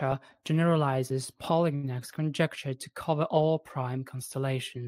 generalizes Polignac's conjecture to cover all prime constellations.